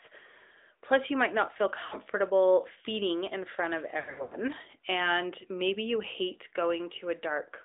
Plus, you might not feel comfortable feeding in front of everyone. And maybe you hate going to a dark,